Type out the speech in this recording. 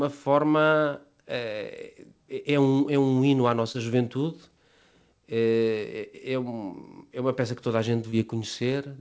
forma eh, é, é, um, é um hino à nossa juventude, eh, é, um, é uma peça que toda a gente devia conhecer,